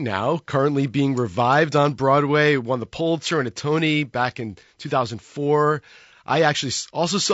now, currently being revived on Broadway. It won the Pulitzer and a Tony back in 2004. I actually also saw